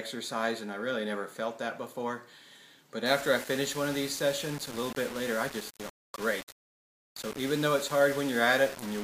exercise, and I really never felt that before. But after I finish one of these sessions, a little bit later, I just feel great. So even though it's hard when you're at it and you're